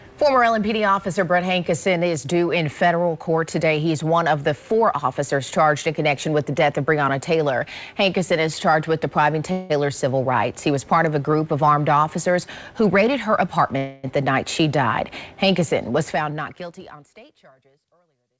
Former LMPD officer Brett Hankison is due in federal court today. He's one of the four officers charged in connection with the death of Breonna Taylor. Hankison is charged with depriving Taylor civil rights. He was part of a group of armed officers who raided her apartment the night she died. Hankison was found not guilty on state charges earlier this